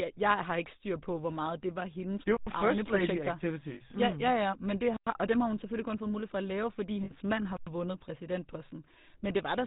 jeg, jeg har ikke styr på, hvor meget det var hendes Det var first lady projekter. activities. Mm. Ja, ja, ja. Men det har, og dem har hun selvfølgelig kun fået mulighed for at lave, fordi hendes mand har vundet præsidentposten. Men det var der